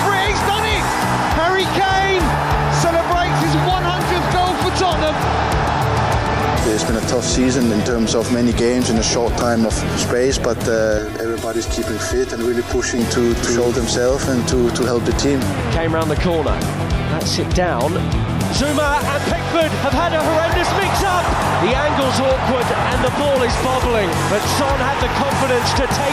It's been a tough season in terms of many games in a short time of space, but uh, everybody's keeping fit and really pushing to, to show themselves and to, to help the team. Came round the corner, that's it down. Zouma and Pickford have had a horrendous mix-up. The angle's awkward and the ball is bobbling, but Son had the confidence to take